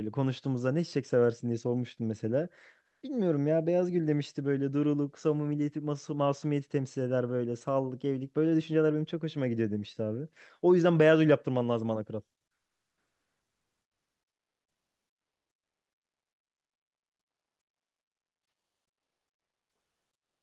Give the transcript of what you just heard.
böyle konuştuğumuzda ne çiçek seversin diye sormuştum mesela. Bilmiyorum ya beyaz gül demişti böyle duruluk, samimiyeti, masu- masumiyeti temsil eder böyle sağlık, evlilik böyle düşünceler benim çok hoşuma gidiyor demişti abi. O yüzden beyaz gül yaptırman lazım ana kral.